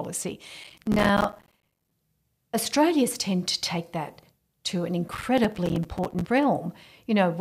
policy. Now, Australians tend to take that to an incredibly important realm you know,